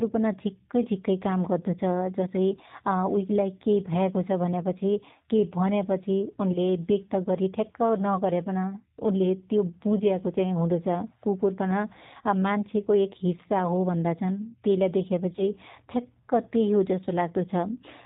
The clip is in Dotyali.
अरुपन झक्कै झीक्कै काम गद्दो छ। जसै उलाई केहि भयाको छभन्यापछी के भन्यापछि उनले ब्क्त्त गरी ठ्याक्क नगर्यापन उनले त्यो बुज्याको चाहि हुदो छ । कुकुरपन मान्छेको एक हिस्सा हो भन्दा छन्, त्यईलाई देख्यापछि ठ्क्क त्यई हो जसो लाग्दो छ ।